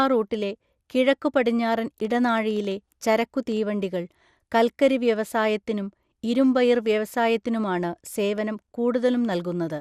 ഹൗറാറൂട്ടിലെ കിഴക്കുപടിഞ്ഞാറൻ ഇടനാഴിയിലെ ചരക്കുതീവണ്ടികൾ, കൽക്കരി വ്യവസായത്തിനും, ഇരുമ്പയിർ വ്യവസായത്തിനുമാണ് സേവനം കൂടുതലും നൽകുന്നത്.